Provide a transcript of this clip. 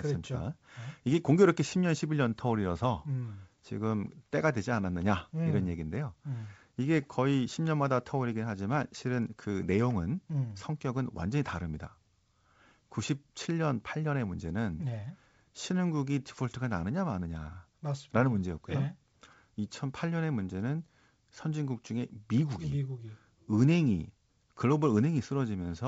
않습니까? 그렇죠. 이게 공교롭게 10년, 11년 터울이라서 음. 지금 때가 되지 않았느냐 음. 이런 얘기인데요. 음. 이게 거의 10년마다 터울이긴 하지만 실은 그 내용은 음. 성격은 완전히 다릅니다. 97년, 8년의 문제는 네. 신흥국이 디폴트가 나느냐 마느냐 맞습니다. 라는 문제였고요. 네. 2008년의 문제는 선진국 중에 미국이, 미국이. 은행이 글로벌 은행이 쓰러지면서